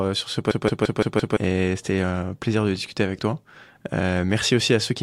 euh, sur ce Et c'était un plaisir de discuter avec toi. Euh, merci aussi à ceux qui